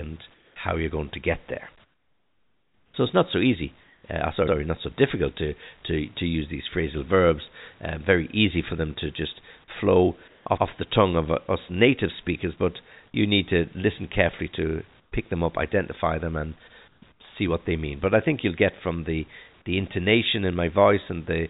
and how you're going to get there. So it's not so easy uh, ah, sorry, not so difficult to, to, to use these phrasal verbs, uh, very easy for them to just flow off the tongue of uh, us native speakers, but you need to listen carefully to pick them up, identify them, and see what they mean. But I think you'll get from the the intonation in my voice and the,